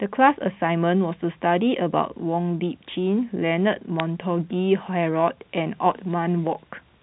the class assignment was to study about Wong Lip Chin Leonard Montague Harrod and Othman Wok